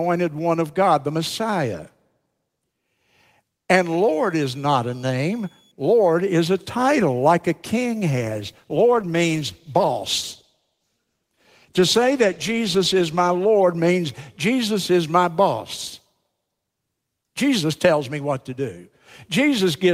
anointed one of God, the Messiah. And Lord is not a name. Lord is a title like a king has. Lord means boss. To say that Jesus is my Lord means Jesus is my boss. Jesus tells me what to do, Jesus gives